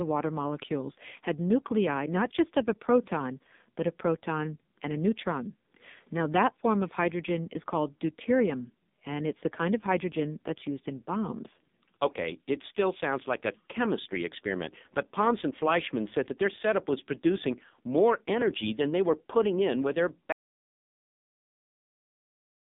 the water molecules had nuclei not just of a proton, but a proton and a neutron. Now, that form of hydrogen is called deuterium, and it's the kind of hydrogen that's used in bombs okay, it still sounds like a chemistry experiment, but Pons and Fleischmann said that their setup was producing more energy than they were putting in with their battery. nuclear